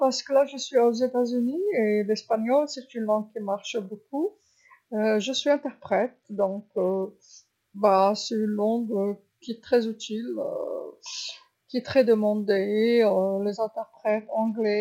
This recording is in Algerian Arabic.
لأنني في الولايات المتحده واللغه الإسبانيه تعمل كثيرًا، أنا مترجم فوري، حسنًا، إنها طويلة ومفيده للغايه، وهناك